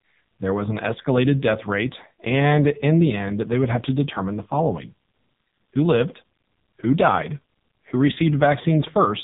There was an escalated death rate, and in the end, they would have to determine the following who lived, who died, who received vaccines first,